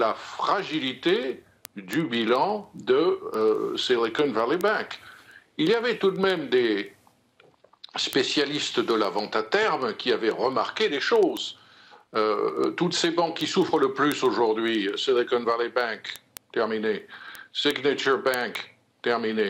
fragilité du bilan de euh, Silicon Valley Bank. Il y avait tout de même des spécialistes de la vente à terme qui avaient remarqué des choses. Euh, euh, toutes ces banques qui souffrent le plus aujourd'hui, Silicon Valley Bank, terminé, Signature Bank, terminé,